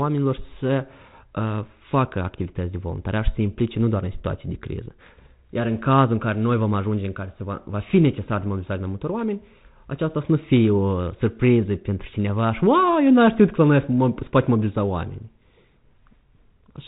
oamenilor să uh, facă activități de voluntariat și să se implice nu doar în situații de criză. Iar în cazul în care noi vom ajunge în care se va, va fi necesar de mobilizarea mai multor oameni, aceasta să nu fie o surpriză pentru cineva și, wow, eu n-am știut că la noi se poate mobiliza oameni. Așa